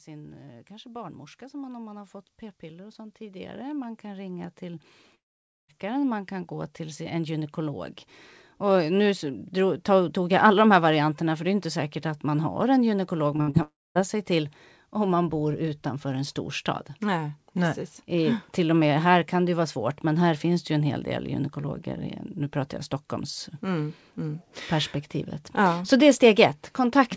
sin eh, kanske barnmorska som man, om man har fått p-piller och sånt tidigare. Man kan ringa till husläkaren, man kan gå till en gynekolog. Och nu tog jag alla de här varianterna för det är inte säkert att man har en gynekolog man kan sig till om man bor utanför en storstad. Nej. Precis. I, till och med här kan det ju vara svårt men här finns det ju en hel del gynekologer. Nu pratar jag Stockholms mm, mm. perspektivet. Ja. Så det är steg ett. Kontakta